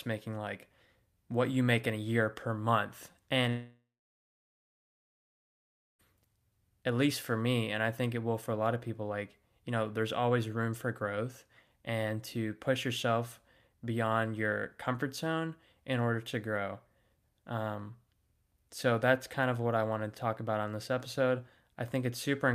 making like what you make in a year per month and at least for me and i think it will for a lot of people like you know, there's always room for growth and to push yourself beyond your comfort zone in order to grow. Um, so that's kind of what I wanted to talk about on this episode. I think it's super